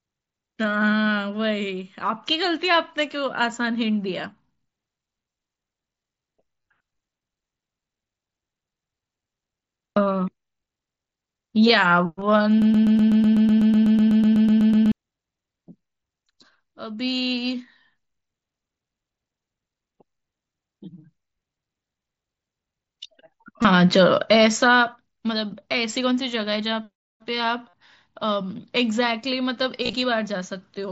हाँ वही आपकी गलती आपने क्यों आसान हिंट दिया या वन अभी हाँ चलो ऐसा मतलब ऐसी कौन सी जगह है जहाँ पे आप एग्जैक्टली exactly, मतलब एक ही बार जा सकते हो